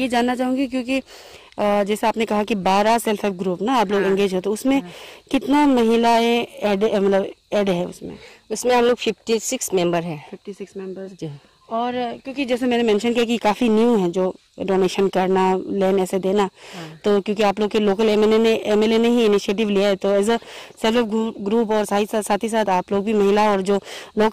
जानना चाहूँगी क्योंकि जैसे आपने कहा कि बारह सेल्फ हेल्प ग्रुप ना आप लोग एंगेज हाँ। हो तो उसमें हाँ। कितना महिलाएं ऐड मतलब ऐड है उसमें उसमें हम लोग फिफ्टी सिक्स मेम्बर हैं फिफ्टी सिक्स मेम्बर जी और क्योंकि जैसे मैंने मेंशन किया कि काफ़ी न्यू है जो डोनेशन करना लेन ऐसे देना हाँ। तो क्योंकि आप लोग के लोकल एमएलए ने एमएलए ने ही इनिशिएटिव लिया है तो as a self help group और साथ साथ ही साथ आप लोग भी महिला और जो लोकल